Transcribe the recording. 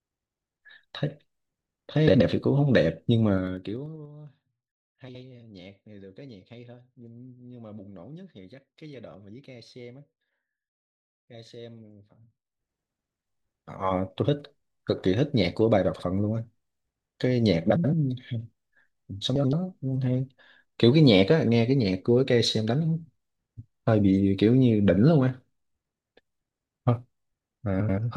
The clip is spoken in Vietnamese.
thấy thấy đẹp thì cũng không đẹp nhưng mà kiểu hay nhạc thì được cái nhạc hay thôi nhưng nhưng mà bùng nổ nhất thì chắc cái giai đoạn mà với ca xê em á KCM phận- ờ, tôi thích cực kỳ thích nhạc của bài Bạc Phận luôn á cái nhạc đánh sóng gió hay kiểu cái nhạc á nghe cái nhạc của ca xê em đánh hơi bị kiểu như đỉnh luôn á Ờ, à,